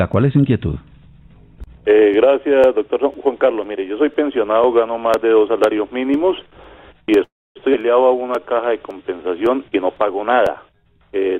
¿cuál es su inquietud? Eh, gracias, doctor Juan Carlos. Mire, yo soy pensionado, gano más de dos salarios mínimos y estoy afiliado a una caja de compensación que no pago nada. Eh,